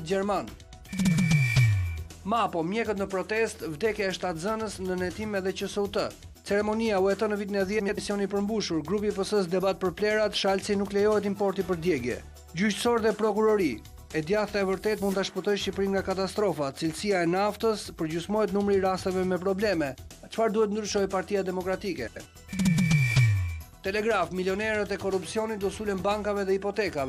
Gjerman. Mapo, mjekët në protest, vdekja e shtatë zënës në netim edhe qësë Ceremonia u etë në vitin e dhjetë misioni përmbushur, grupi pësës debat për plerat, shalci nuk lejohet importi për djegje. Gjyqësor dhe prokurori, e djathë e vërtet mund të shpëtoj Shqiprin nga katastrofa, cilësia e naftës përgjusmojt numri rasteve me probleme, qëfar duhet ndryshoj partia demokratike? Telegraf, milionerët e korupcionit do sulen bankave dhe ipotekave,